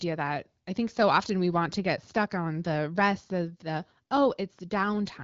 idea that i think so often we want to get stuck on the rest of the oh it's downtime